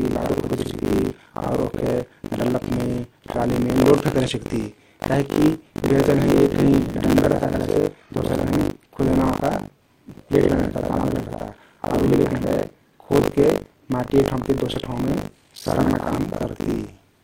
बारु खोदे सिक्ती आउर ओहके डल्लफमे, ट्रालीमे लोड फे करे सिक्ती । बेल्चा घैं एक घैं डण्डा रजता कहलेसे दोसर घैं खुदना ओहका प्लेट बनाइल रहता, दाँत बनाइल रहता आउर उहि लैके हम्रे खोद्के माटी एक ठाउँ ति दोसर ठाउँमे सर्ना काम करती ।